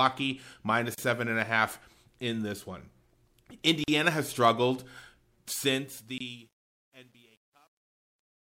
Milwaukee minus seven and a half in this one. Indiana has struggled since the NBA Cup where they made